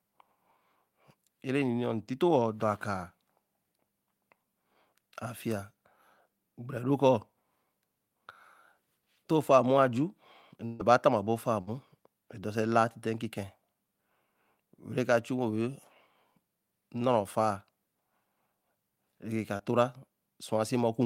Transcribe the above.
ēare, ntito wor dora kuā, a fiya gbere kōo to fāa mo aj, e-nn̄o ne ba ta ma bo faā mo, re close la titel kikien, wen re ka chu bo na ra faā, re ke ka tora suwa se, ma o ku